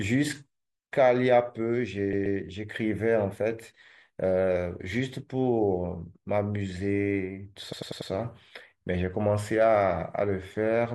jusqu'à il y a peu, j'ai- j'écrivais, en fait, euh, juste pour m'amuser, tout ça. Mais j'ai commencé à, à le faire